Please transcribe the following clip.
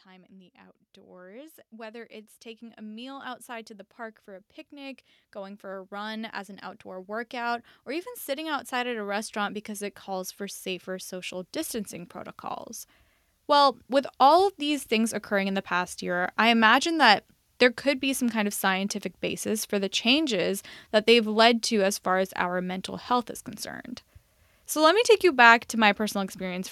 time in the outdoors, whether it's taking a meal outside to the park for a picnic, going for a run as an outdoor workout, or even sitting outside at a restaurant because it calls for safer social distancing protocols. Well, with all of these things occurring in the past year, I imagine that there could be some kind of scientific basis for the changes that they've led to as far as our mental health is concerned. So let me take you back to my personal experience